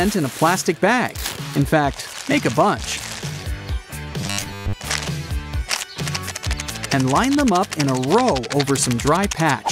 in a plastic bag. In fact, make a bunch. And line them up in a row over some dry patch.